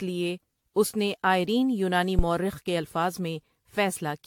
لیے اس نے آیرین یونانی مورخ کے الفاظ میں فیصلہ